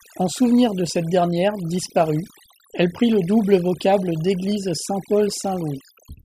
En souvenir de cette dernière, disparue, elle prit le double vocable d'église Saint-Paul-Saint-Louis.